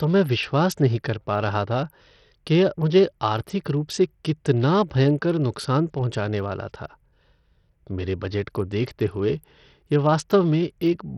तो मैं विश्वास नहीं कर पा रहा रहा था कि यह मुझे आर्थिक रूप से कितना भयंकर नुक्सान पहुँचाने वाला था। मेरे बजट को देखते हुए यह वास्तव में एक